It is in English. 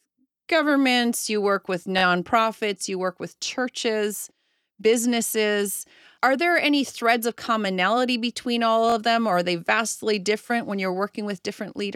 governments, you work with nonprofits, you work with churches, businesses. Are there any threads of commonality between all of them, or are they vastly different when you're working with different